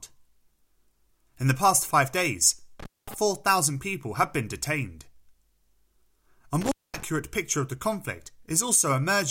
In the past five days, 4,000 people have been detained. A accurate picture of the conflict is also emerging